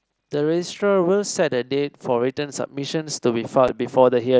the registrar will set a date for written submissions to be filed before the